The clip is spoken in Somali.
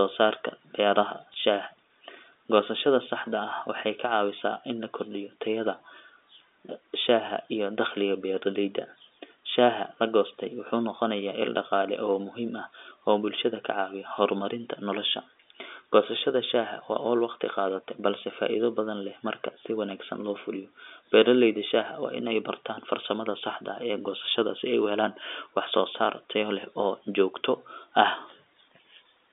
soo saarka beeraha shaaha. Goosashada saxda ah waxay ka caawisaa in la kordhiyo tayada shaaha iyo dakhliga beeraleyda. Shaaha la goostay wuxuu noqonayaa il dhaqaale oo muhiim ah oo bulshada ka caawiya horumarinta nolosha. Goosashada shaaha waa hawl waqti qaadata balse faa’iido badan leh marka si wanaagsan loo fuliyo. Beeraleyda shaaha waa in ay bartaan farsamada saxda ah ee goosashada si ay u helaan wax soo saar tayo leh oo joogto ah.